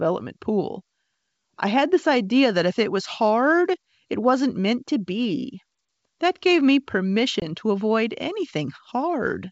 development pool. I had this idea that if it was hard, it wasn't meant to be. That gave me permission to avoid anything hard.